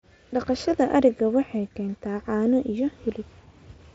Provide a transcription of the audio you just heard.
Dhaqashada ariga waxay keentaa caano iyo hilib.